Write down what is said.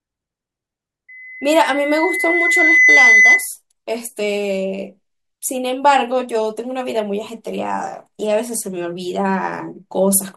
Mira, a mí me gustan mucho las plantas, este, sin embargo, yo tengo una vida muy ajetreada y a veces se me olvidan cosas